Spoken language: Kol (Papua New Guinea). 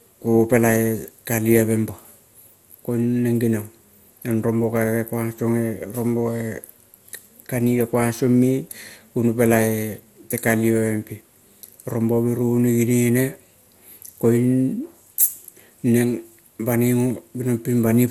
kuogo pela eh kaliave bo. Kiong neng geniong neng rombo kaikai, tong eh rombo eh kaniga kuang song me guono pela eh tekalive pe. Rombo me roni genene koing neng banoi geniong ping banoi